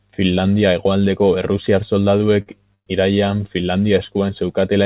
Finlandia hegoaldeko errusiar soldaduek, irailean, Finlandia eskuan zeukatela